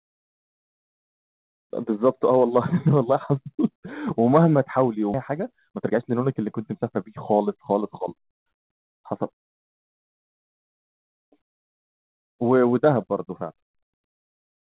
بالظبط اه والله والله حصل ومهما تحاولي اي حاجة ما بترجعيش للونك اللي كنت مسافرة بيه خالص خالص خالص حصل و- ودهب برضه فعلا